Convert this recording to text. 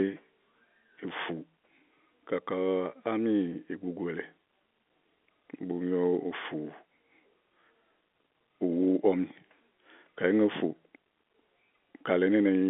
ùfù, kaka ámìgugù èle bu nyo ùfù ùwuɔmi. ka ìí ŋe ùfù ka alɛ né nene